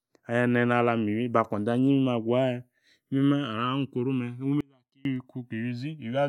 enene ala mi iywi ba kwanze̱ ayi imime agu aya mime ara aghung koru mee wi imezi iywi ki iywi zi, iywi